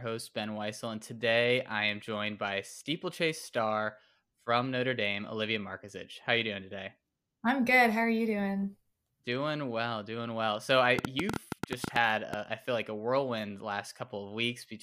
host, Ben Weisel, and today I am joined by steeplechase star from Notre Dame, Olivia Markezich. How are you doing today? I'm good. How are you doing? Doing well, doing well. So I you've just had a, I feel like a whirlwind last couple of weeks